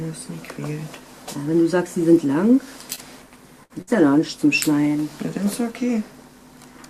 ist nicht quält. Ja, wenn du sagst, die sind lang, ist ja noch nicht zum Schneiden. Ja, dann ist okay.